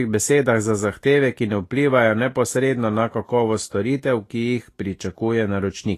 besedah za zahteve, ki ne vplivajo neposredno na kakovost storitev, ki jih pričakuje naročnik.